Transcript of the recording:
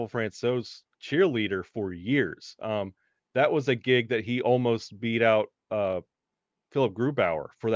Francouz cheerleader for years. Um, that was a gig that he almost beat out uh, Philipp Grubauer for